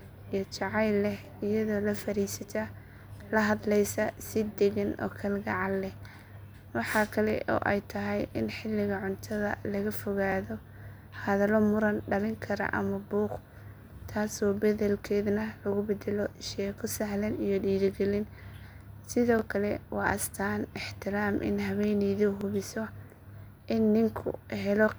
iyo jacayl leh iyadoo la fariisata, la hadlaysa si dagan oo kalgacal leh. Waxa kale oo ay tahay in xiliga cuntada laga fogaado hadallo muran dhalin kara ama buuq, taas beddelkeedna lagu beddelo sheeko sahlan iyo dhiirigelin. Sidoo kale waa astaan ixtiraam in haweeneydu hubiso in ninku helo